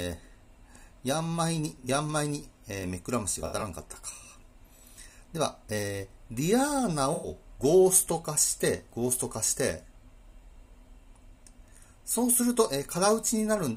ー、ヤンマイに、ヤンマイに、えー、目くら虫が当たらんかったか。では、えー、ディアーナをゴースト化して、ゴースト化して、そうすると、えー、空打ちになるん